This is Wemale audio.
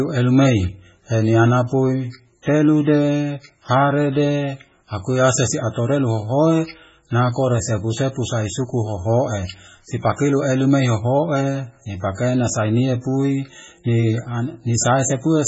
elumei enianapui telude harede akuyase si ature ne hohoe nakorese sepu sepu sai suku hohoe, sipakili elumei hohoe nikapena sainia pui ni saepui